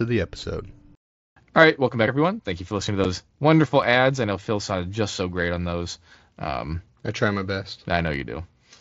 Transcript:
of the episode. All right, welcome back, everyone. Thank you for listening to those wonderful ads. I know Phil sounded just so great on those. Um, I try my best. I know you do.